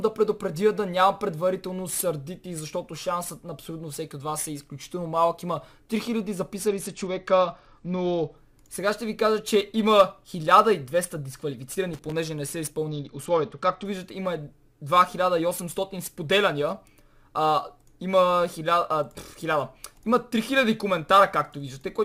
да предупредя да няма предварително сърдити, защото шансът на абсолютно всеки от вас е изключително малък. Има 3000 записали се човека, но сега ще ви кажа, че има 1200 дисквалифицирани, понеже не са изпълнили условието. Както виждате, има 2800 споделяния. А, има 1000, а, 1000. Има 3000 коментара, както виждате,